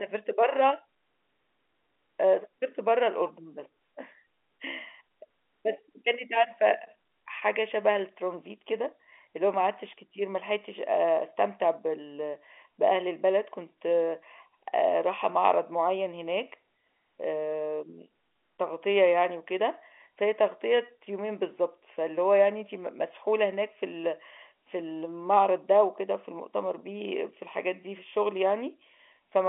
سافرت بره آه، سافرت بره الأردن بس بس كانت عارفة حاجة شبه الترانزيت كده اللي هو ما قعدتش كتير ما لحقتش آه، استمتع بال... بأهل البلد كنت آه، آه، رايحة معرض معين هناك آم، تغطية يعني وكده فهي تغطية يومين بالظبط فاللي هو يعني انت مسحولة هناك في ال- في المعرض ده وكده في المؤتمر بيه في الحاجات دي في الشغل يعني